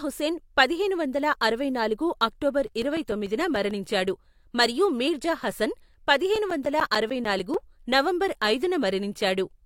హుస్సేన్ పదిహేను వందల అరవై నాలుగు అక్టోబర్ ఇరవై తొమ్మిదిన మరణించాడు మరియు మీర్జా హసన్ పదిహేను వందల అరవై నాలుగు నవంబర్ ఐదున మరణించాడు.